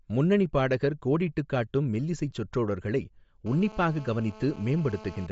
முன்னணிப் பாடகர் கோடிட்டுக் காட்டும் மெல்லிசைச் சொற்றொடர்களை உன்னிப்பாக கவனித்து மேம்படுத்துகின்றன.